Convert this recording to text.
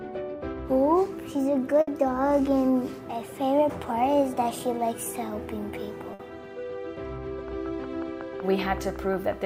Hope, she's a good dog and my favorite part is that she likes helping people. We had to prove that this